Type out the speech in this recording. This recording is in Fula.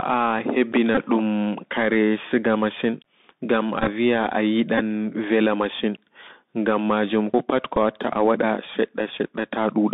heɓɓinadum karee siga masin gam avia ayidan vela masin gam majum kopat koa watta awada sedda sedda ta duda.